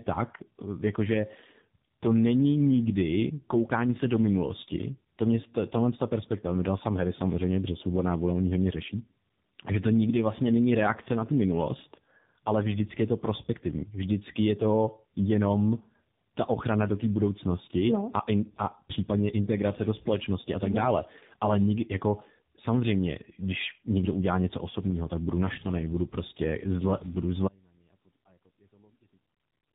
tak, eh, jakože to není nikdy koukání se do minulosti, to mě, tohle ta perspektiva mi dal sam Harry samozřejmě, protože svobodná vůle on hodně řeší, že to nikdy vlastně není reakce na tu minulost, ale vždycky je to prospektivní. Vždycky je to jenom ta ochrana do té budoucnosti no. a, in, a případně integrace do společnosti a tak mm. dále. Ale nik, jako samozřejmě, když někdo udělá něco osobního, tak budu naštvaný, budu prostě zle, budu zlej